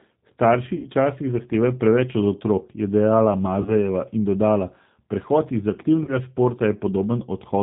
Starši včasih zahtevajo preveč od otrok," je dejala Mazejeva in dodala: "Prehod iz aktivnega športa je podoben odhodu